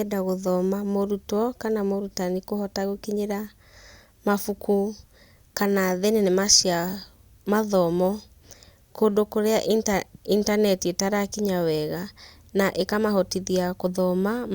gũthoma, mũrutwo kana mũrutani. Kũhota gũkinyĩra mabuku kana thenema cia mathomo kũndũ kũrĩa intaneti ĩtarakinya wega. Na ĩkamahotithia gũthoma